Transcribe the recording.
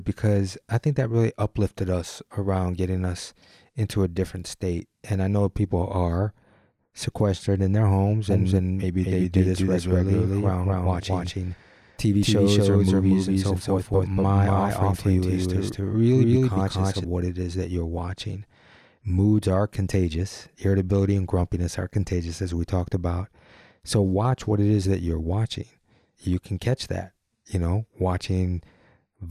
because I think that really uplifted us around getting us into a different state. And I know people are sequestered in their homes and maybe they do this regularly around watching TV shows or movies and so forth. But my offering to you is to really be conscious of what it is that you're watching. Moods are contagious, irritability and grumpiness are contagious, as we talked about. So watch what it is that you're watching. You can catch that, you know, watching